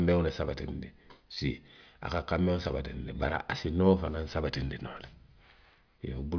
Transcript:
kanbeŋo le sabatindi, sii, a ka kanbeŋo sabatindi, bari a si noo fanaŋ sabatindi noo le. Iyoo bulu